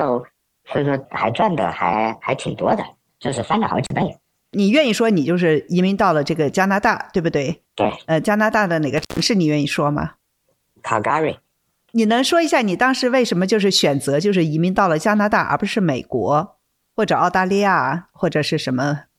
后所以说还赚的还还挺多的，就是翻了好几倍。你愿意说你就是移民到了这个加拿大，对不对？对。呃，加拿大的哪个市你愿意说吗？a g a r y 你能说一下你当时为什么就是选择就是移民到了加拿大，而不是美国或者澳大利亚或者是什么